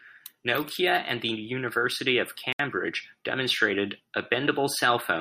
Nokia and the University of Cambridge demonstrated a bendable cell phone